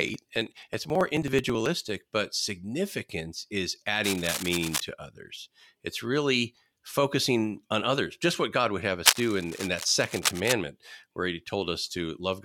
great, and it's more individualistic, but significance is adding that meaning to others. It's really focusing on others, just what God would have us do in, in that second commandment, where He told us to love